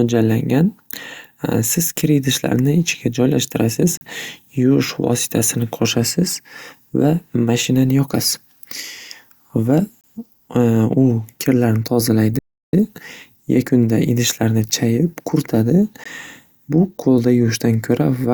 mo'ljallangan. Siz kir idishlarni ichiga joylashtirasiz, yuvish vositasini qo'shasiz va mashinani yoqasiz va u kirlarni tozalaydi. Yakunda idishlarni chayib quritadi. Bu qo'lga yuvishdan ko'ra